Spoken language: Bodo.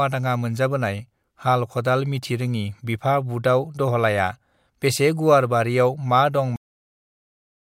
दाङा मोनजाबोनाय हाल खदाल मिथिरोङि बिफा बुदाव दहलाया बेसे गुवार बारियाव मा दं रोङा